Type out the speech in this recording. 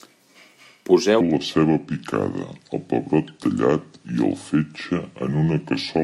Poseu la ceba picada, el pebrot tallat i el fetge en una cassola